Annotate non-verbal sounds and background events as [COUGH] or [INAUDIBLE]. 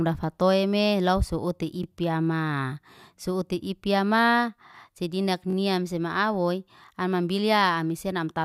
tumra fatoi [NOISE] me lau so [NOISE] uti ipiama. So utia ipia ma, sejinak miam semau woy. Amam biliya amis senam tala